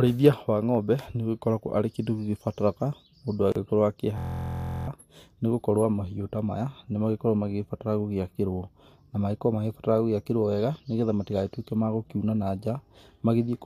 Ũrĩithia wa ngombe nĩ ũgĩkoragwo arĩ kĩndũ gĩgĩbataraga mũndũ agĩkorwo akĩharaĩrie nĩ gũkorwo mahiũ ta maya nĩ magĩkoragwo magĩgĩbatara gũgĩakĩrwo wega nĩgetha matigagĩtuĩke magũkĩuna na nja magĩthiĩ